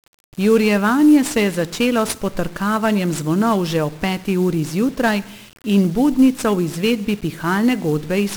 Jurjevanje se je začelo s potrkavanjem zvonov že ob peti uri zjutraj in budnico v izvedbi Pihalne godbe iz